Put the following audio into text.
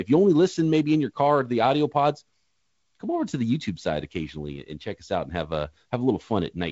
if you only listen maybe in your car to the audio pods, come over to the YouTube side occasionally and check us out and have a have a little fun at night